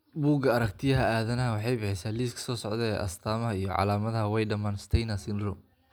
Buugga Aragtiyaha Aadanahawaxay bixisaa liiska soo socda ee astamaha iyo calaamadaha Wiedemann Steiner syndrome.